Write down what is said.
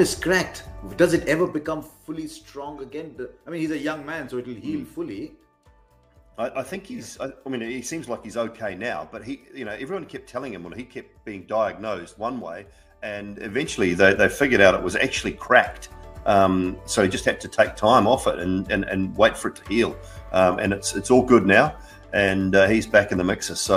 is cracked, does it ever become fully strong again? I mean, he's a young man, so it'll heal mm. fully. I, I think he's. I, I mean, he seems like he's okay now, but he, you know, everyone kept telling him, when he kept being diagnosed one way, and eventually they, they figured out it was actually cracked. Um, so he just had to take time off it and, and, and wait for it to heal. Um, and it's it's all good now, and uh, he's back in the mixer.